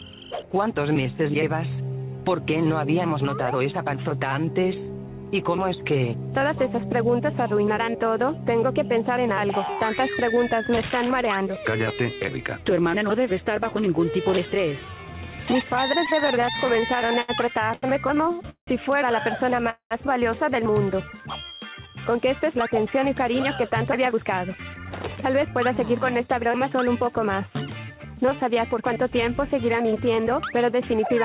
¿Cuántos meses llevas? ¿Por qué no habíamos notado esa panzota antes? ¿Y cómo es que? Todas esas preguntas arruinarán todo, tengo que pensar en algo. Tantas preguntas me están mareando. Cállate, Erika. Tu hermana no debe estar bajo ningún tipo de estrés. Mis padres de verdad comenzaron a tratarme como si fuera la persona más valiosa del mundo. Con que esta es la atención y cariño que tanto había buscado. Tal vez pueda seguir con esta broma solo un poco más. No sabía por cuánto tiempo seguirá mintiendo, pero definitivamente